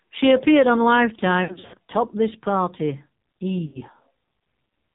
She appeared on Lifetime's "Top This Party", E!